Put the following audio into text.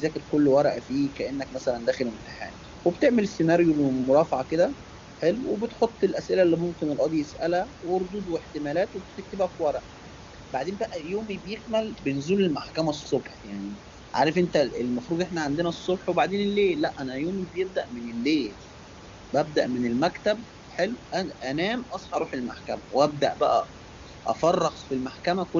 كل ورقه فيه كانك مثلا داخل امتحان وبتعمل سيناريو مرافعه كده حلو وبتحط الاسئله اللي ممكن القاضي يسالها وردود واحتمالات وبتكتبها في ورق بعدين بقى يومي بيكمل بنزول المحكمه الصبح يعني عارف انت المفروض احنا عندنا الصبح وبعدين الليل لا انا يومي بيبدا من الليل ببدأ من المكتب حلو أن- انام اصحى اروح المحكمة وابدأ بقى افرغ في المحكمة